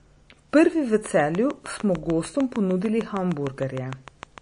Prvi v Celju smo gostom ponudili hamburgerje.